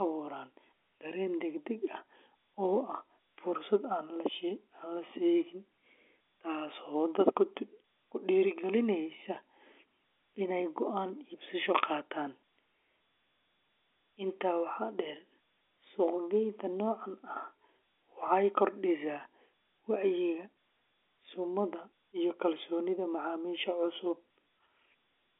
abuuraan dareen degdeg ah oo ah fursad aan la seegin, taasoo dadka ku dhiirrigelisa inay go’aan iibsasho qaataan. Intaa waxaa dheer, suuq-geynta noocan ah waxay kordhisaa wacyiga summada iyo kalsoonida macaamiisha cusub,